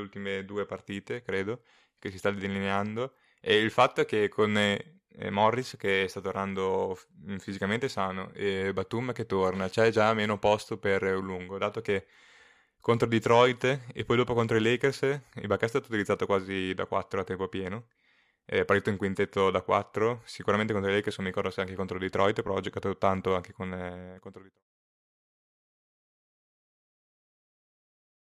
ultime due partite, credo, che si sta delineando. E il fatto è che con eh, eh, Morris che sta tornando mm, fisicamente sano e Batum che torna, c'è già meno posto per un lungo, dato che contro Detroit e poi dopo contro i Lakers il Ibaka è stato utilizzato quasi da 4 a tempo pieno, è partito in quintetto da 4, sicuramente contro i Lakers non mi ricordo se anche contro Detroit, però ho giocato tanto anche con, eh, contro Detroit da 4 ed è chiaro che te lo puoi permettere di più